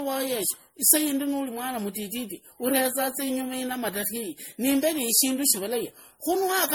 shivoye yesho isaidi ulimwana mutititi arezaa inyumaiyo mamadhadho uyi niimberi uyi shindu shivulayo khunuwagana